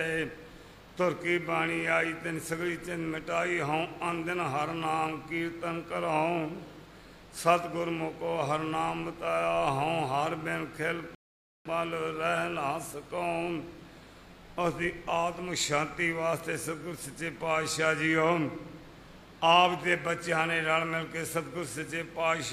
ਤੁਰ ਕੀ ਬਾਣੀ ਆਈ ਤਿੰਨ ਸਗਲੀ ਚਿੰਨ ਮਿਟਾਈ ਹਉ ਦਿਨ ਹਰ ਨਾਮ ਕੀਰਤਨ ਕਰਾਉ ਸਤਗੁਰ ਮੁਕੋ ਹਰ ਨਾਮ ਬਤਾਇਆ ਹਉ ਹਰ ਬਿਨ ਖਿਲ ਪਲ ਰਹਿ ਨਾ ਸਕਉ ਉਸ ਦੀ ਆਤਮਿਕ ਸ਼ਾਂਤੀ ਵਾਸਤੇ ਸਤਿਗੁਰ ਸੱਚੇ ਪਾਤਸ਼ਾਹ ਜੀਓ ਆਪ ਦੇ ਬੱਚਿਆਂ ਨੇ ਰਲ ਮਿਲ ਕੇ ਸਤਿਗੁਰ ਸੱਚੇ ਪਾਤਸ਼ਾਹ